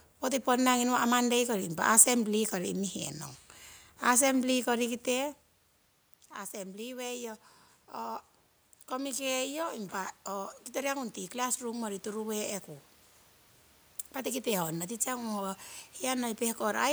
poti ponnahki nawah monday kori nawah assembly kori imihenong assembly kori kite assembly weiyo impah tikite nokitori ya gung tii classroom gori tunuweherong. Impah tikite honoh teas hngung pehkora